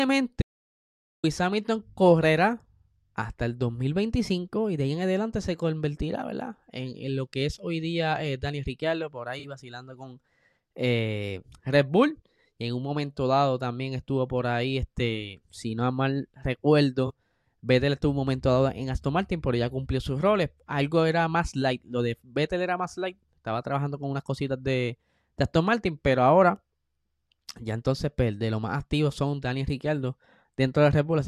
posiblemente Luis Hamilton correrá hasta el 2025 y de ahí en adelante se convertirá, ¿verdad? En, lo que es hoy día eh, Daniel Ricciardo por ahí vacilando con eh, Red Bull. Y en un momento dado también estuvo por ahí, este, si no mal recuerdo, Vettel estuvo un momento dado en Aston Martin, pero ya cumplió sus roles. Algo era más light, lo de Vettel era más light, estaba trabajando con unas cositas de, Aston Martin, pero ahora ya entonces pues, de lo más activos son Dani y Ricciardo dentro de la república. Así